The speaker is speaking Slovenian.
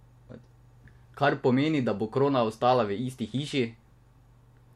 Kar pomeni, da bo krona ostala v isti hiši!